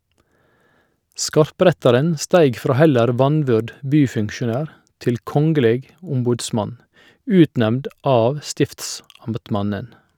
Skarprettaren steig frå heller vanvyrd byfunksjonær til kongeleg ombodsmann, utnemnd av stiftsamtmannen.